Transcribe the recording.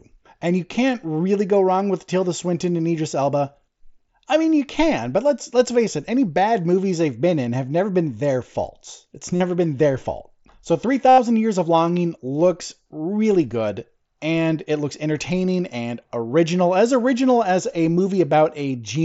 And you can't really go wrong with Tilda Swinton and Idris Elba. I mean, you can, but let's let's face it. Any bad movies they've been in have never been their faults. It's never been their fault. So 3,000 Years of Longing looks really good and it looks entertaining and original, as original as a movie about a genie